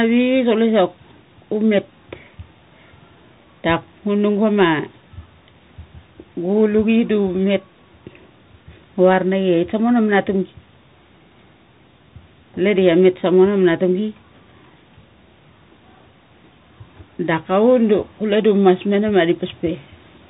banavik sa chule sa um met. Dak ngu nu gama ga chulu chi du um met. Ngua var na chia iait savono manatamgi. Le di chia met sa mono da manatemgi. Daka un du chule daun mas mano ma thi pas pe.